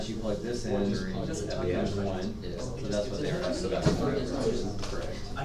you plug this in, that becomes one. So that's what they're oh, So that's correct.